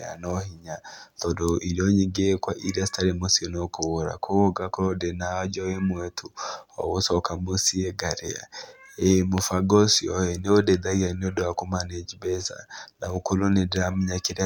no hinya, tondũ irio nyingĩ iria citarĩ mũciĩ no kũgũra. kũoguo ngakorwo ndĩna aja o ĩ mwe tu - o gũcoka mũcii ngarĩa. Ĩĩ mũbango ũcio ĩ, nĩ ũndeithagia nĩ ũndũ wa kũmaneji mbeca, na gũkorwo nĩndĩramenya kĩrĩa